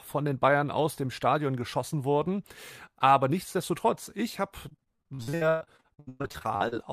von den Bayern aus dem Stadion geschossen worden. Aber nichtsdestotrotz, ich habe sehr neutral